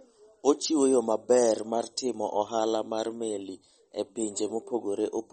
Ochiwo yo maber mar timo ohala mar meli e pinje mopogore